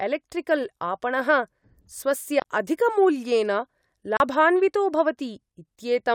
electrical आपणः स्वस्य अधिकमूल्येन लाभान्वितो भवति इत्येतम्